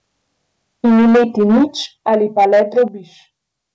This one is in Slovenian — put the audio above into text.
In imeti nič ali pa le drobiž.